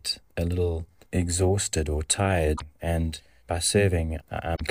a little exhausted or tired and by serving, I'm